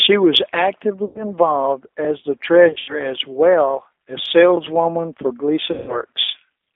She was actively involved as the treasurer as well as saleswoman for Gleason Works.